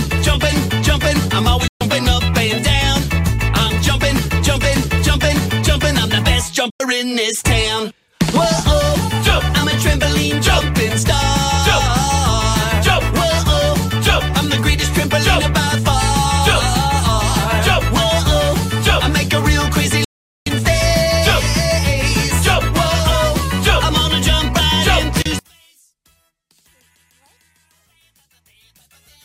jumping, jumping. I'm always jumping up and down. I'm jumping, jumping, jumping, jumping. I'm the best jumper in this town. Whoa. -oh. I'm